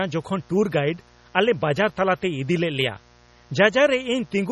ᱡᱚᱠᱷᱚᱱ tour guide ᱟᱞᱮ ᱵᱟᱡᱟᱨ ᱛᱟᱞᱟᱛᱮᱭ ᱤᱫᱤ ᱞᱮᱫ ᱞᱮᱭᱟ ᱡᱟᱡᱟᱸ ᱨᱮ ᱤᱧ ᱛᱤᱸᱜᱩᱱ